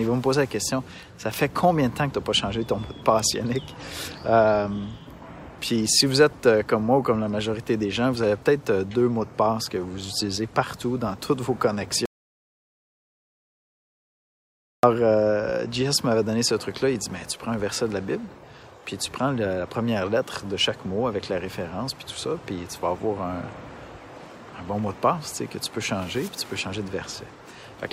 il va me poser la question ça fait combien de temps que tu n'as pas changé ton mot de passe, Yannick euh, Puis si vous êtes euh, comme moi ou comme la majorité des gens, vous avez peut-être euh, deux mots de passe que vous utilisez partout, dans toutes vos connexions, Alors, JS m'avait donné ce truc-là il dit mais tu prends un verset de la Bible, puis tu prends la, première lettre de chaque mot avec la référence, puis tout ça, puis tu vas avoir un, bon mot de passe tu sais, que tu peux changer, puis tu peux changer de verset